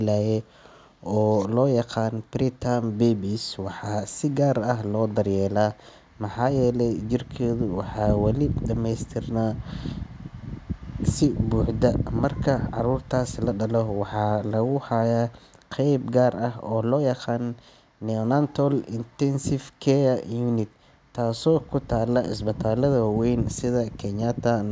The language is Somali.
filayay, oo loo yaqaan preterm babies, waxaa si gaar ah loo daryeelaa maxaa yeelay jirkeedu wali ma dhameystirna si buuxda. Marka carruurtaas la dhalo, waxaa lagu hayaa qeyb gaar ah oo loo yaqaan Neonatal Intensive Care Unit (NICU) taasoo ku taalla isbitaalada waaweyn sida Kenyatta